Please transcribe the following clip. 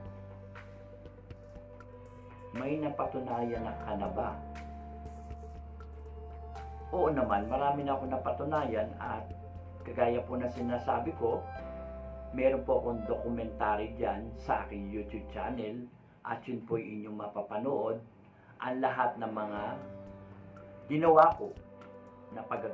May napatunayan na ka na ba? Oo naman, marami na ako napatunayan at kagaya po na sinasabi ko, meron po akong dokumentary dyan sa aking YouTube channel at yun po inyong mapapanood ang lahat ng mga ginawa ko na